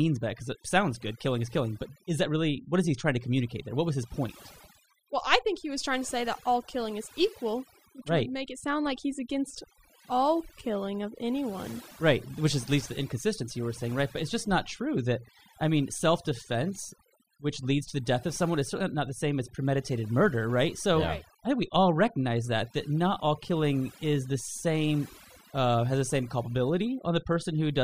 means by it because it sounds good, killing is killing, but is that really, what is he trying to communicate there? What was his point? Well, I think he was trying to say that all killing is equal, which right. would make it sound like he's against all killing of anyone. Right, which is leads to the inconsistency you were saying, right? But it's just not true that I mean, self-defense which leads to the death of someone is not the same as premeditated murder, right? So yeah. I think we all recognize that that not all killing is the same uh, has the same culpability on the person who does